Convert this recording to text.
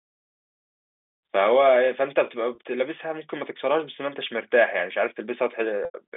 فهو فانت بتبقى بت- لابسها ممكن ما تكسرهاش بس ما انتش مرتاح يعني مش عارف تلبسها وتح...